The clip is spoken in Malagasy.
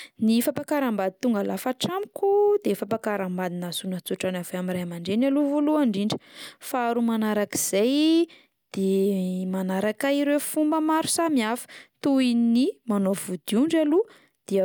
Ny fampakaram-bady tonga lafatra amiko de fampakaram-bady nahazoana tso-drano avy amin'ny ray aman-dreny aloha voalohany indrindra, faharoa manarak'izay de manaraka ireo fomba maro samihafa toy ny manao vodiondry aloha de